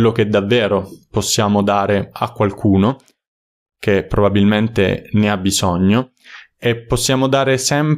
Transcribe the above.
che davvero possiamo dare a qualcuno che probabilmente ne ha bisogno e possiamo dare sempre